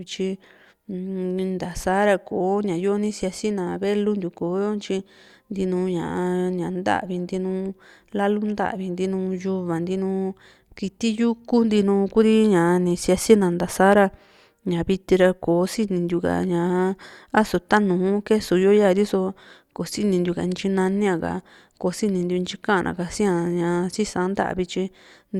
tyi un ntasa´ra kò´o ña yo ni siasi na velu ntiu kò´o tyi ntinu ña ñá ntavi ntinu lalu ntavi ntinu yuva ntinu kiti yuku ntinu ku´ri ñaa ni sia´si na nta sa´ra ña viti ra kò´o sinintiu ka ñaa asu tanuu quesu yo, iyaari so kò´o sinintiu ka intyi nani ha, kò´o sinintiu ntyi ka´na sia ña si Sa'an ntavi tyi